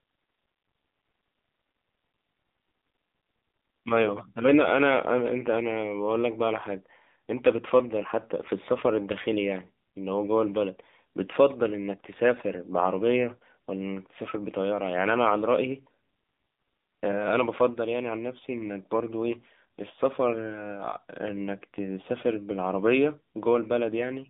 ايوه طب انا انا أنا- انت انا بقول لك بقى على حاجه انت بتفضل حتى في السفر الداخلي يعني اللي هو جوه البلد بتفضل انك تسافر بعربيه ولا انك تسافر بطياره يعني انا عن رايي آه، انا بفضل يعني عن نفسي انك برضو ايه السفر آه، انك تسافر بالعربية جوه البلد يعني